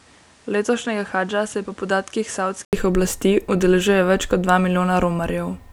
Letošnjega hadža se po podatkih savdskih oblasti udeležuje več kot dva milijona romarjev.